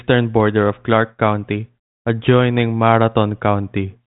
eastern border of Clark County, adjoining Marathon County.